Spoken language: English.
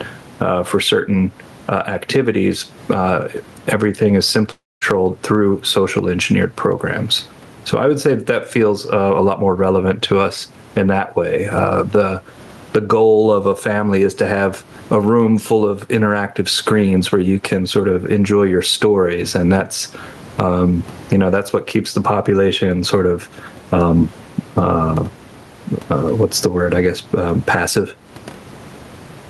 uh, for certain uh, activities. Uh, everything is simply controlled through social engineered programs. So I would say that that feels uh, a lot more relevant to us in that way. Uh, the the goal of a family is to have a room full of interactive screens where you can sort of enjoy your stories, and that's um, you know that's what keeps the population sort of um, uh, uh, what's the word? I guess um, passive.